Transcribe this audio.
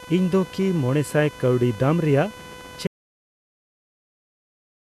ᱤᱧ ᱠᱤ ᱢᱚᱲᱮᱥᱟᱭ ᱠᱟᱣᱰᱤᱫᱟᱢ ᱨᱮᱭᱟᱜ